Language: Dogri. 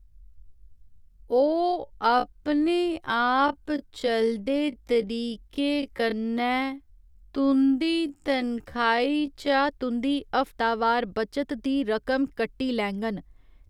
ओह् अपने आप चलदे तरीके कन्नै तुं'दी तनखाही चा तुं'दी हफ्तावार बचत दी रकम कट्टी लैङन